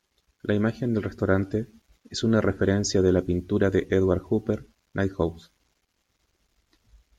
La imagen del restaurante es una referencia de la pintura de Edward Hopper "Nighthawks".